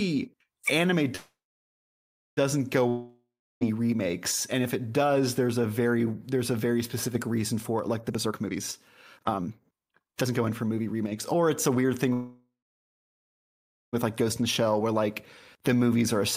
anime doesn't go TV remakes, and if it does, there's a very there's a very specific reason for it, like the Berserk movies. Um, doesn't go in for movie remakes, or it's a weird thing with like Ghost in the Shell, where like the movies are a